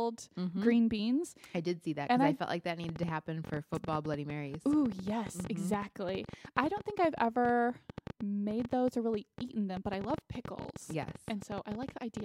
mm-hmm. green beans. I did see that because I, I, felt like that needed to happen for football Bloody Marys. Ooh, yes, mm-hmm. exactly. I don't think I've ever made those or really eaten them, but I love pickles. Yes. And so I like the idea